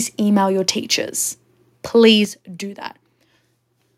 email your teachers. Please do that.